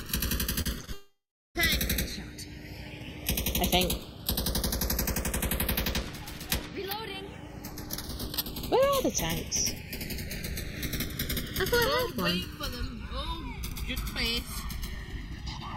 tank. Shot. I think. Reloading. Where are the tanks? I thought oh, I had one. wait for them. Oh, good face.